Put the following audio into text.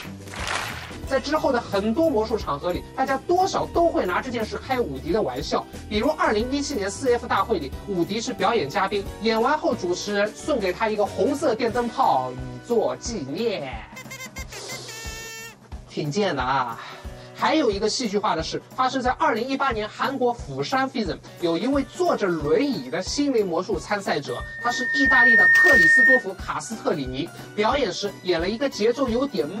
在之后的很多魔术场合里，大家多少都会拿这件事开伍迪的玩笑。比如，二零一七年四 F 大会里，伍迪是表演嘉宾，演完后主持人送给他一个红色电灯泡以作纪念，挺贱的啊。还有一个戏剧化的事，发生在二零一八年韩国釜山 FISM，有一位坐着轮椅的心灵魔术参赛者，他是意大利的克里斯多福·卡斯特里尼。表演时演了一个节奏有点